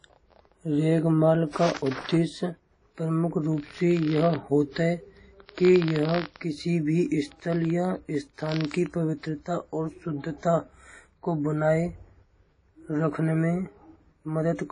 रेगमाल का उद्देश्य प्रमुख रूप से यह होत है। के यह किसी भी स्थल या स्थान की पवित्रता और शुद्धता को बनाए रखने में मदद